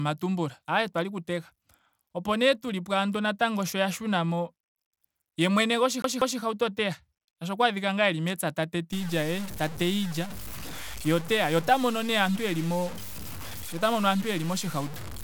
omatumbula. Aaye twali ku tega. Opo nee tulipo andola natango sho ya shuna mo ye mwene goshihauto oteya shaashi okwaadhika eli mepya ta tete iilya ye- ta teya iilya ye oteya. Ye ota mono nee aantu yeli mo- ye ota mono aantu yeli moshihauto. opuwo